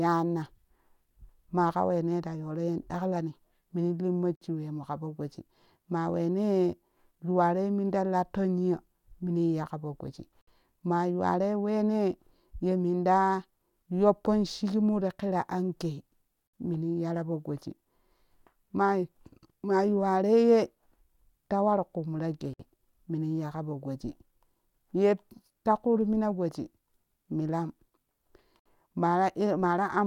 yanna maƙa wene ta yoro yen ɗaklani minin limmoshii wemu ƙapoo goji maa wenee yuwaro ye minta latton niyo minin ya ƙapoo goji ma yowaroi weme ye minda yoppom chik mu ti ƙiraa angei minin ya rapoo goji mayiwarei ye ta waru kun mu ra gei minin ya ka poo goji yee ta ƙutmina goji milam maraa iya maura ammuru